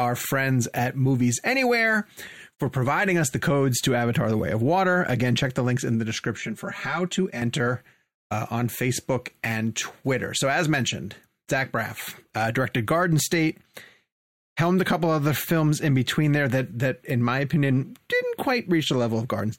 our friends at Movies Anywhere for providing us the codes to Avatar The Way of Water. Again, check the links in the description for how to enter uh, on Facebook and Twitter. So, as mentioned, Zach Braff uh, directed Garden State helmed a couple other films in between there that that in my opinion didn't quite reach the level of Garden